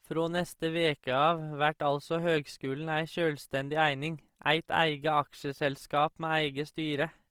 Frå neste veke av vert altså høgskulen ei sjølvstendig eining, eit eige aksjeselskap med eige styre.